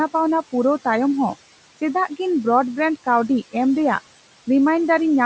ᱫᱮᱱᱟᱯᱟᱣᱱᱟ ᱯᱩᱨᱟᱹᱣ ᱛᱟᱭᱚᱢ ᱦᱚᱸ ᱪᱮᱫᱟᱜᱤᱧ ᱵᱨᱚᱰᱵᱮᱣᱰ ᱠᱟᱹᱣᱰᱤ ᱮᱢ ᱨᱮᱭᱟᱜ ᱨᱤᱢᱟᱭᱤᱱᱰᱟᱨᱤᱧ